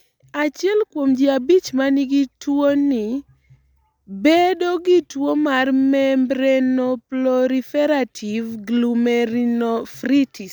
ni 1 kuom ji 5 ma nigi tuwoni bedo gi tuwo mar membranoproliferative glomerulonephritis.